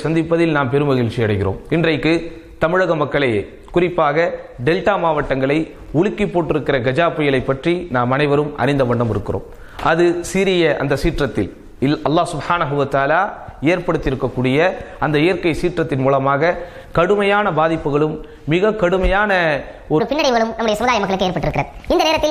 சந்திப்பதில் நாம் பெருமகிழ்ச்சி அடைகிறோம் இன்றைக்கு தமிழக மக்களையே குறிப்பாக டெல்டா மாவட்டங்களை உலுக்கி போட்டிருக்கிற கஜா புயலை பற்றி நாம் அனைவரும் அறிந்த வண்ணம் இருக்கிறோம் அது சீரிய அந்த சீற்றத்தில் இல் அல்லாஹ் சுஹானஹுவத்தாலா ஏற்படுத்தியிருக்கக்கூடிய அந்த இயற்கை சீற்றத்தின் மூலமாக கடுமையான பாதிப்புகளும் மிக கடுமையான ஒரு பின்னடைவுகளும் நம்முடைய சமுதாய மக்களுக்கு ஏற்பட்டிருக்கிறது இந்த நேரத்தில்